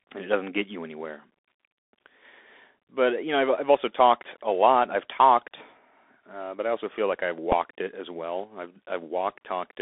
And it doesn't get you anywhere. But, you know, I've, I've also talked a lot. I've talked uh, but I also feel like I've walked it as well. I've I've walk talked